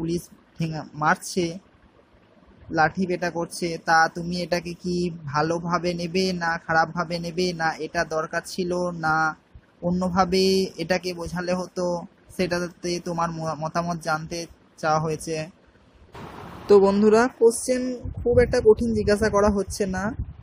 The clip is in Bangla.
পুলিশ মারছে লাঠি বেটা করছে তা তুমি এটাকে কি ভালোভাবে নেবে না খারাপভাবে নেবে না এটা দরকার ছিল না অন্যভাবে এটাকে বোঝালে হতো সেটাতে তোমার মতামত জানতে চাওয়া হয়েছে তো বন্ধুরা কোশ্চেন খুব একটা কঠিন জিজ্ঞাসা করা হচ্ছে না